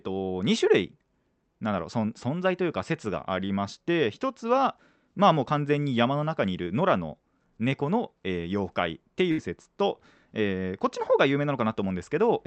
と、2種類なんだろう存在というか説がありまして1つはまあもう完全に山の中にいる野良の猫の、え妖怪っていう説と、えこっちの方が有名なのかなと思うんですけど、